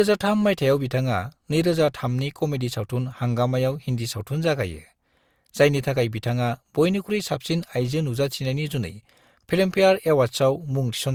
2003 मायथाइयाव बिथाङा 2003 नि कमेडी सावथुन हांगामाआव हिन्दी सावथुन जागायो, जायनि थाखाय बिथाङा बयनिख्रुइ साबसिन आइजो नुजाथिनायनि जुनै फिल्मफेयार एवार्ड्सआव मुं